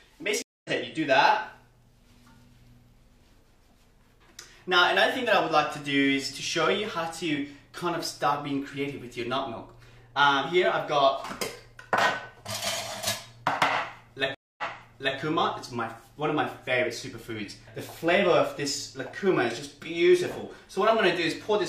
Basically it, you do that. Now another thing that I would like to do is to show you how to kind of start being creative with your nut milk. Um, here I've got Lucuma, it's my one of my favorite superfoods. The flavor of this Lucuma is just beautiful. So what I'm gonna do is pour this